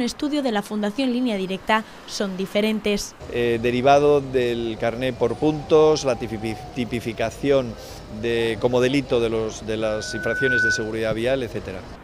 estudio de la Fundación Línea Directa, son diferentes. Eh, derivado del carné por puntos, la tipificación de, como delito de, los, de las infracciones de seguridad vial, etc.